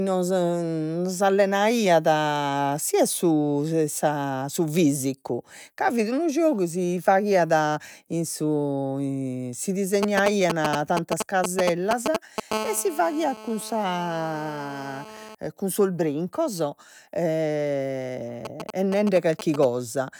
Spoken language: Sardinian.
nos allenaiat siat su su fisicu, ca fit unu giogu si faghiat in su i si disignaian tantas casellas, e si faghian cun cun sos brincos e e nende calchi cosa